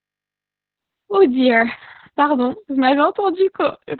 Oh dear, pardon, vous m'avez entendu